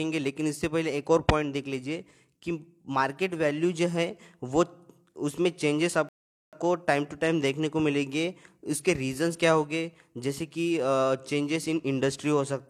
लेकिन इससे पहले एक और पॉइंट देख लीजिए कि मार्केट वैल्यू जो है वो उसमें चेंजेस आपको टाइम टू टाइम देखने को मिलेंगे इसके रीजंस क्या होंगे जैसे कि चेंजेस इन इंडस्ट्री हो सकता